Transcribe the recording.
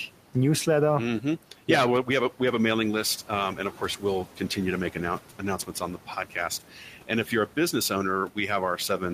newsletter. Mm-hmm. Yeah, yeah, we have a we have a mailing list, um, and of course, we'll continue to make annou- announcements on the podcast. And if you're a business owner, we have our seven